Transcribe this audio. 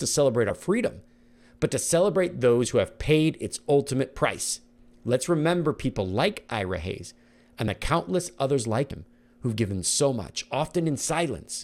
to celebrate our freedom, but to celebrate those who have paid its ultimate price. Let's remember people like Ira Hayes, and the countless others like him who've given so much, often in silence,